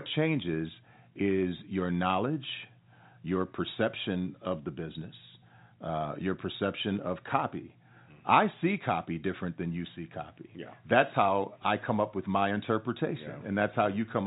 changes is your knowledge, your perception of the business, uh, your perception of copy, I see copy different than you see copy. Yeah. That's how I come up with my interpretation. Yeah. And that's how you come